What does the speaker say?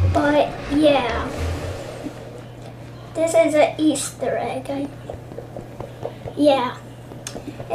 but yeah. This is an Easter egg. I, yeah.